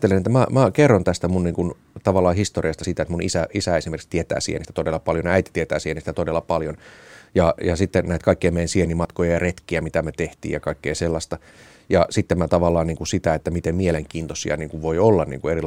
että mä, mä kerron tästä mun niin kuin, tavallaan historiasta siitä, että mun isä, isä esimerkiksi tietää sienistä todella paljon, äiti tietää sienistä todella paljon. Ja, ja sitten näitä kaikkia meidän sienimatkoja ja retkiä, mitä me tehtiin ja kaikkea sellaista. Ja sitten mä tavallaan niin kuin sitä, että miten mielenkiintoisia niin kuin voi olla niin kuin